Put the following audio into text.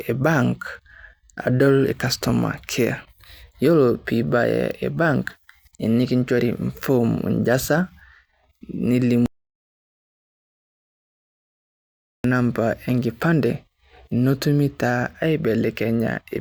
bank adol customer care. Ore pee ibaya bank nikinchori form ijaza nilimu namba enkipande, netumi taa aibelekenya e